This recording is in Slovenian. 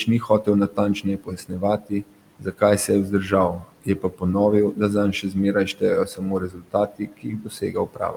ni hotel natančneje pojasnjevati, zakaj se je vzdržal, je pa ponovil, da zanj še zmeraj štejejo samo rezultati, ki jih dosega uprava.